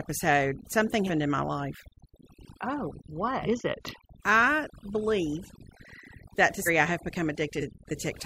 episode, something happened in my life. Oh, what is it? I believe that to degree I have become addicted to the